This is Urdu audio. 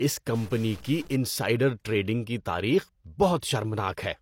اس کمپنی کی انسائیڈر ٹریڈنگ کی تاریخ بہت شرمناک ہے۔